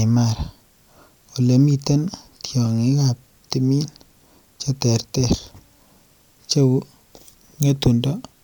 mara Ole miten tiongik ab timin Che terter Cheu ngetundo